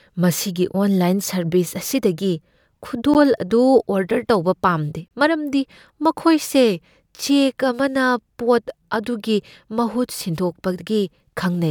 ꯃꯁꯤꯒꯤ online service ꯑꯁꯤꯗꯒꯤ ꯈꯨꯗꯣꯜ ꯑꯗꯨ ꯑꯣꯔꯗꯔ ꯇꯧꯕ ꯄꯥꯝꯗꯦ ꯃꯔꯝꯗꯤ ꯃꯈꯣꯏ ꯁꯦ ꯆꯦꯛ ꯑꯃꯅꯄꯣꯠ ꯑꯗꯨꯒꯤ ꯃꯍꯨꯠ ꯁꯤꯟꯗꯣꯛꯄꯒꯤ ꯈꯪꯅꯩ꯫